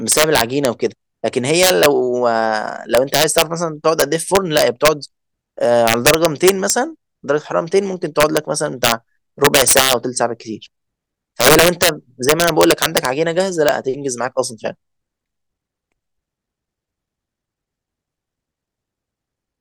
بسبب العجينة وكده لكن هي لو آه، لو انت عايز تعرف مثلا بتقعد قد ايه في فرن لا هي بتقعد آه، على درجة 200 مثلا درجة حرارة 200 ممكن تقعد لك مثلا بتاع ربع ساعة او تلت ساعة بالكتير فهي لو انت زي ما انا بقول لك عندك عجينة جاهزة لا هتنجز معاك اصلا فعلا